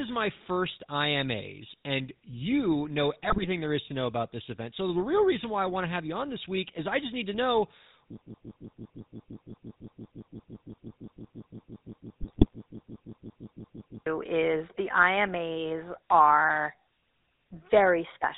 is my first IMAs, and you know everything there is to know about this event. So, the real reason why I want to have you on this week is I just need to know what you is the IMAs are very special.